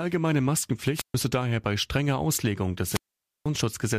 allgemeine Maskenpflicht müsse daher bei strenger Auslegung des Infektionsschutzgesetzes